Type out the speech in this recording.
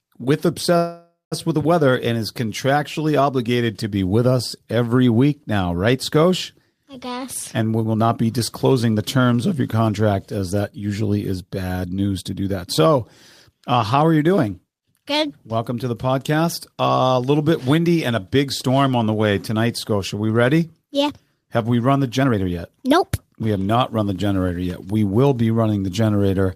with Obsessed with the Weather and is contractually obligated to be with us every week now, right, Scosh? I guess. And we will not be disclosing the terms of your contract as that usually is bad news to do that. So, uh, how are you doing? Good. Welcome to the podcast. Uh, a little bit windy and a big storm on the way tonight, Scotia. We ready? Yeah. Have we run the generator yet? Nope. We have not run the generator yet. We will be running the generator